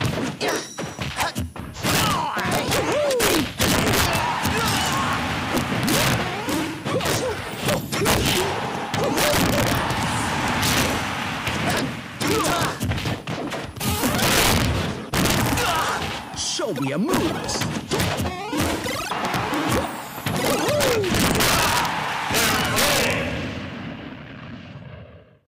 Sylvia moves.